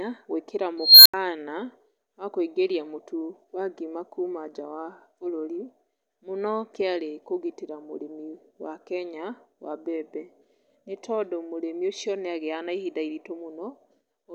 gwĩkĩra mũkana, wa kũingĩria mũtu wa ngima kuma nja wa bũrũri, mũno kĩarĩ kũgitĩra mũrĩmi wa Kenya wa mbembe, nĩ tondũ mũrĩmi ũcio nĩ agĩyaga na ihinda iritũ mũno,